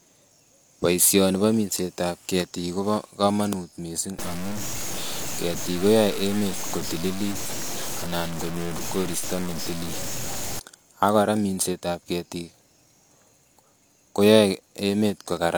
Boisioni bo minsetab ketik kobo komonut mising amu ketik koyae emet kotililit anan konyor koristo ne tilil. Agora minsetab ketik, koyae emet kokararanit